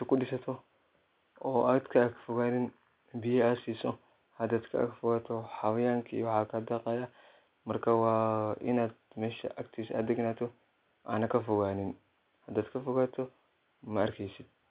kudisato. oo ad ka agfoganin, biyo ad siso hadad kaag fogato xawayanka iyo waxa aya kadaqayah, marka waa inad mesha agtisa a daganato ana kafoganin. hadad kafogato ma arkesid.